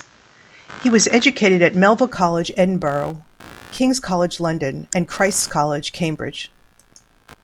He was educated at Melville College, Edinburgh; King's College London and Christ's College, Cambridge.